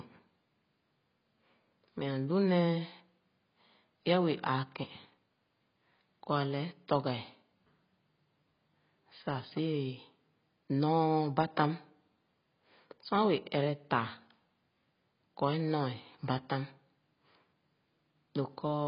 Meh alu nēē é a’wēē āā kēn kɔ ale’e tɔga’e sah si ēē nɔ batam. Sor ā wee ere taa kɔ é nɔ batam lō kō